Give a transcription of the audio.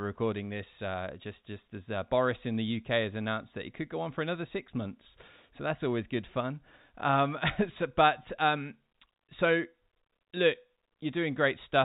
recording this. Uh, just, just as uh, Boris in the UK has announced that it could go on for another six months, so that's always good fun. Um, so, but um, so, look, you're doing great stuff